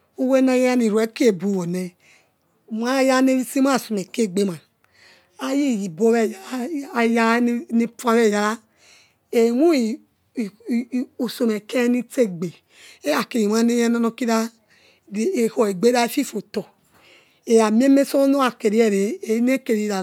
uwele nayole alama erohe lo bu wono mahnayana wisi mah someke egbeme aya eyibo eyala ayana fua eyala, homusomeke nitso egbe aha kili manaya na kho egbola li hekhe momaso noya kohoro